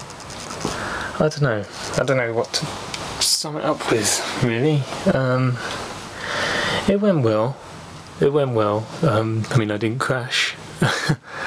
I don't know. I don't know what to sum it up with, really. Um, it went well. It went well. Um, I mean, I didn't crash.